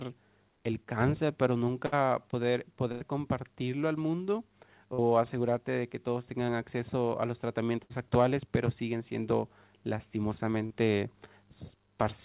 el cáncer, pero nunca poder, poder compartirlo al mundo? ¿O asegurarte de que todos tengan acceso a los tratamientos actuales, pero siguen siendo lastimosamente s-